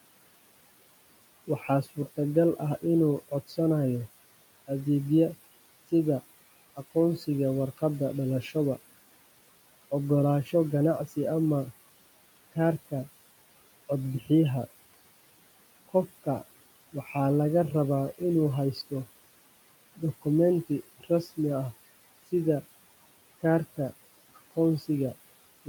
waxaa suurtagal ah inuu codsanayo adeeg sida: aqoonsi, warqad dhalasho, oggolaansho ganacsi, ama kaarka codbixiyaha. Qofka waxaa laga rabaa inuu haysto dukumenti rasmi ah sida kaarka aqoonsiga,